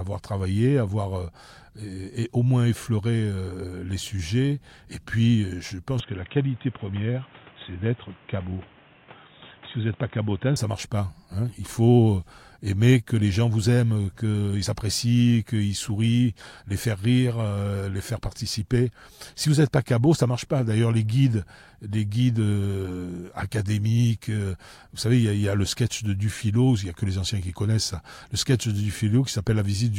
avoir travaillé, avoir euh, au moins effleuré euh, les sujets. Et puis, euh, je pense que la qualité première, c'est d'être cabot. Si vous n'êtes pas cabotin, ça marche pas. Hein. Il faut euh, aimer que les gens vous aiment, euh, qu'ils apprécient, qu'ils sourient, les faire rire, euh, les faire participer. Si vous n'êtes pas cabot, ça marche pas. D'ailleurs, les guides, les guides académiques, vous savez, il y, a le sketch de Dufilo, il n'y a que les anciens qui connaissent ça, le sketch de Dufilo qui s'appelle La visite du